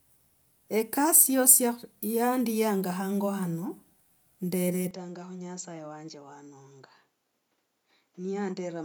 ekasi yosi yandiyanga hango hano nderetanga khu nyasaye wanje wanonga niyandera